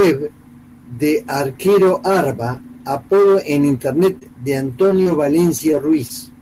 web de arquero_arba, apodo en Internet de Antonio Valencia Ruiz